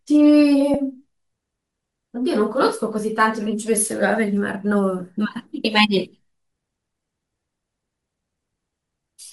dirti? Oddio, non conosco così tante principesse Gravenor, no. Ma prima hai detto-